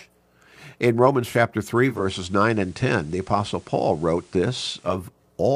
In Romans chapter 3, verses 9 and 10, the Apostle Paul wrote this of